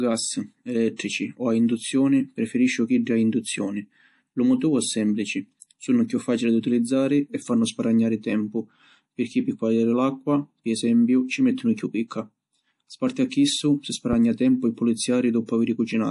gas, elettrici o a induzioni preferisciu chiddi a induzioni. Lu motivu è semplici: sunnu chiù facili di utilizzari e fannu sparagnari tempu pirchì pi quadiari l’acqua, pi esempiu, ci mettinu chiù picca. Sparti a chissu, si sparagna tempu pi puliziari doppu aviri cucinatu,